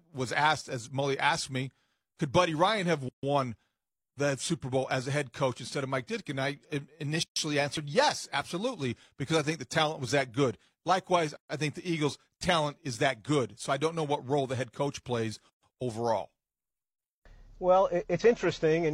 was asked, as Mully asked me, could Buddy Ryan have won the Super Bowl as a head coach instead of Mike Ditkin? I initially answered yes, absolutely, because I think the talent was that good. Likewise, I think the Eagles' talent is that good. So I don't know what role the head coach plays overall. Well, it's interesting, and